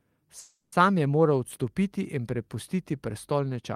Sam je moral odstopiti in prepustiti prestol